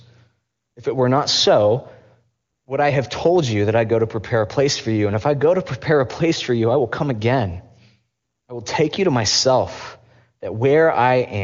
If it were not so, would I have told you that I go to prepare a place for you? And if I go to prepare a place for you, I will come again. I will take you to myself, that where I